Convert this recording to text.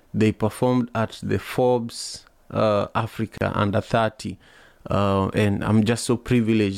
they performed at the Forbes uh, Africa Under 30, uh, and I'm just so privileged